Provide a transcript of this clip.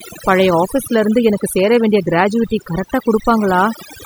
பழைய ஆபிஸ்ல இருந்து எனக்கு சேர வேண்டிய கிராஜுவிட்டி கரெக்ட்டா குடுப்பாங்களா ?